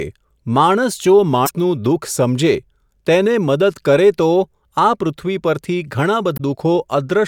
માણસ જો માણસનું દુઃખ સમજે, તેને મદદ કરે તો, આ પૃથ્વી પરથી ઘણાંબધાં દુઃખો અદૃશ્ય